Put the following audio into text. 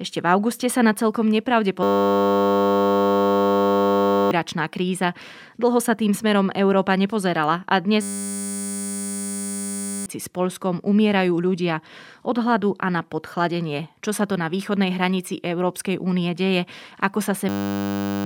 Ešte v auguste sa na celkom nepravdepodobnom migračná kríza. Dlho sa tým smerom Európa nepozerala a dnes hranici s Polskom umierajú ľudia od hladu a na podchladenie. Čo sa to na východnej hranici Európskej únie deje, ako sa sem